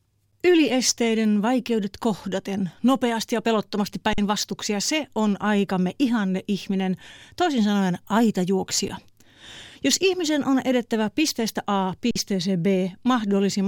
Yliesteiden vaikeudet kohdaten, nopeasti ja pelottomasti päin vastuksia, se on aikamme ihanne ihminen, toisin sanoen juoksia. Jos ihmisen on edettävä pisteestä A pisteeseen B mahdollisimman